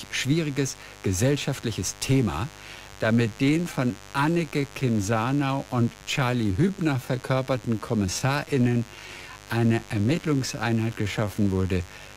schwieriges gesellschaftliches Thema, damit den von Anneke Kim Sarnau und Charlie Hübner verkörperten KommissarInnen eine Ermittlungseinheit geschaffen wurde,